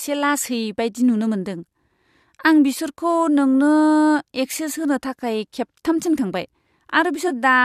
एसे लासै बायदि नुनो मोनदों। आं बिसोरखौ नोंनो एक्सेस होनो थाखाय खेबथाम थिनखांबाय आरो बिसोर